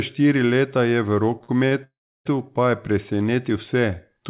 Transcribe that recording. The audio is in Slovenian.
štiri leta je v rokometu, pa je presenetil vse,